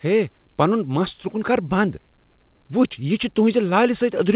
ہے! پنُن مَس تُرٛكُن كر بند۔ وُچھ، یہِ چُھ تُہنٛزِ لالہِ سٕتۍ